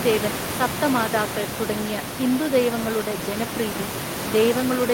സപ്തമാതാക്കൾ തുടങ്ങിയ ഹിന്ദു ദൈവങ്ങളുടെ ജനപ്രീതി ദൈവങ്ങളുടെ